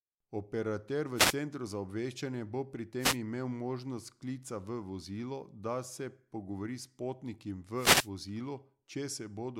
Operater v centru za obveščanje bo pri tem imel možnost klica v vozilo, da se pogovori s potniki v vozilu, če se bodo